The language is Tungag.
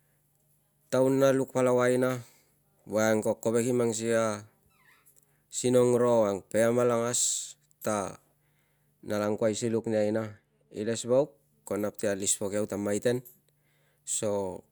taun na luk palau a aina voiang parik ka tagon nala ang koi si luk ni aina iles vauk ko angkuai si alis pok anig ta maiten so